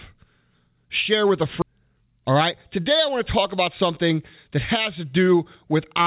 share with a friend. All right. Today, I want to talk about something that has to do with